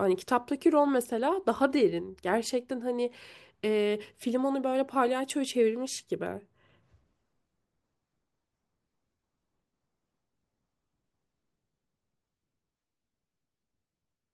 Hani kitaptaki rol mesela daha derin. Gerçekten hani e, film onu böyle palyaçoya çevirmiş gibi.